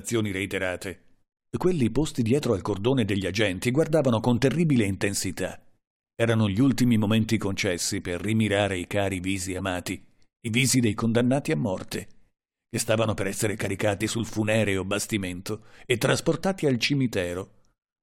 reiterate. Quelli posti dietro al cordone degli agenti guardavano con terribile intensità. Erano gli ultimi momenti concessi per rimirare i cari visi amati i visi dei condannati a morte, che stavano per essere caricati sul funereo bastimento e trasportati al cimitero